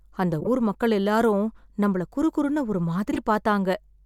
அந்த ஊர் மக்கள் எல்லாரும் நம்மள குறுகுறுன்னு ஒரு மாதிரி பார்த்தாங்க.